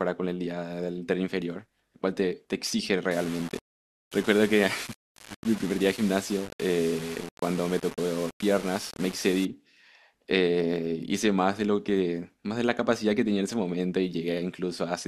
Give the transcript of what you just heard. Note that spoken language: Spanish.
compara con el día del, del inferior, el cual te, te exige realmente. Recuerdo que mi primer día de gimnasio, eh, cuando me tocó piernas, me excedí. eh, hice más de lo que, más de la capacidad que tenía en ese momento y llegué incluso a